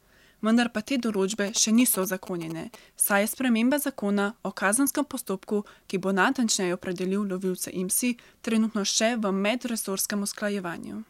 Vendar pa te določbe še niso uzakonjene, saj je sprememba zakona o kazenskem postopku, ki bo natančneje opredelil lovilce imsi, trenutno še v medresorskem usklajevanju.